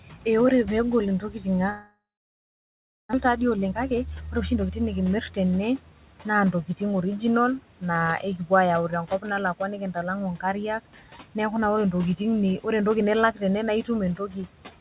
Eee ore peyie egol intokitin taa dii oleng kake ore oshi intokitin nikimir tene naa intokitin original nikipu aayau tenkop nalakua nikintalangu ingariak. Niaku ore intokitin, ore entoki nilak tene naa itum entoki e